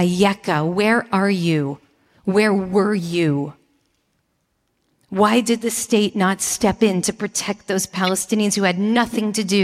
Ayeka, where are you? Where were you? Why did the state not step in to protect those Palestinians who had nothing to